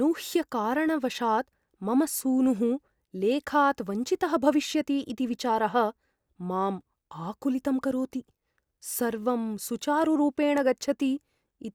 अनूह्यकारणवशात् मम सूनुः लेखात् वञ्चितः भविष्यति इति विचारः मां आकुलितं करोति, सर्वं सुचारुरूपेण गच्छति